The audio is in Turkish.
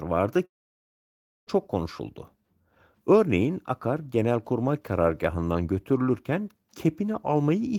vardı çok konuşuldu. Örneğin Akar genelkurmay karargahından götürülürken kepini almayı